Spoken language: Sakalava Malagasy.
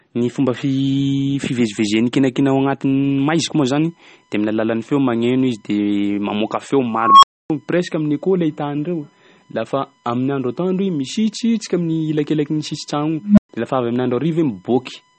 Ny fomba fi- fivezivezen'ny kenakena ao agnatin'ny maiziky moa zany de amin'ny alalan'ny feo magneno izy de mamoaka feo, reo, presque amin'io koa lay ahitandreo. Lafa amin'ny andro atoandro i misitrisitsiky amin'ny elakelaky ny sisin-tsagno igny, de lafa avy amin'ny andro hariva i miboaky.